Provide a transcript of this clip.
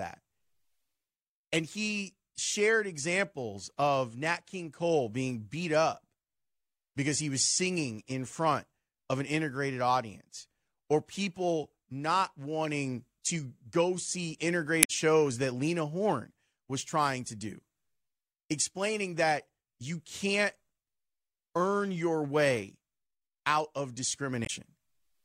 that. And he shared examples of Nat King Cole being beat up because he was singing in front of an integrated audience or people not wanting to go see integrated shows that Lena Horne was trying to do, explaining that you can't earn your way out of discrimination.